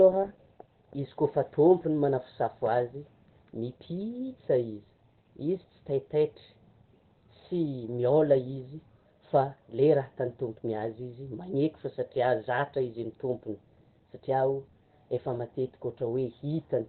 aloha, izy koa fa tômpony manafosafo azy, mipitsa izy! Izy tsy taitaitra, tsy miôla izy fa le raha ataon'ny tompony azy izy maneky fao satria zatra izy amin'ny tompony satria efa matetika ohatra hoe itany